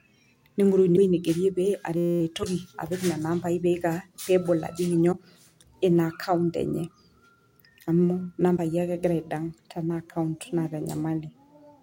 nigeri apa ningoru nena ambai pebol apik inaacount enye .